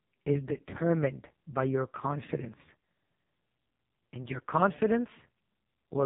is determined by your confidence. And your confidence will